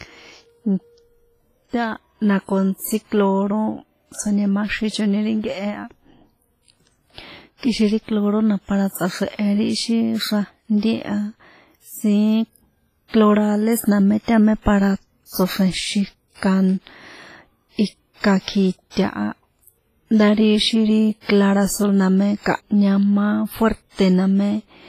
ta na ko ntsí cloro tsjo̱nimáxichoni ri nkehe a kixin ri cloro na para tsꞌaxrehe ri ixi xrajnté a siín cloralex na mé táme para tso̱xre̱xin ka ika kjiṭa̱ a nda ri xi ri clara sol na mé kahña má fuerte̱ na mé